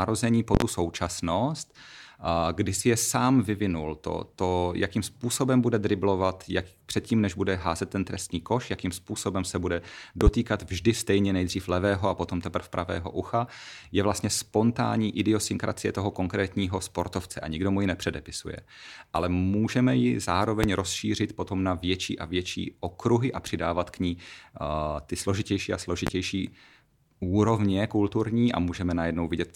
narození po tu současnost, kdy si je sám vyvinul to, to, jakým způsobem bude driblovat, jak předtím, než bude házet ten trestní koš, jakým způsobem se bude dotýkat vždy stejně nejdřív levého a potom teprve pravého ucha, je vlastně spontánní idiosynkracie toho konkrétního sportovce a nikdo mu ji nepředepisuje. Ale můžeme ji zároveň rozšířit potom na větší a větší okruhy a přidávat k ní uh, ty složitější a složitější úrovně kulturní a můžeme najednou vidět